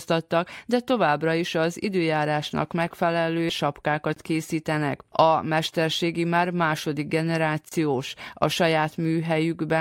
változtattak, de továbbra is az időjárásnak megfelelő sapkákat készítenek. A mesterségi már második generációs, a saját műhelyükben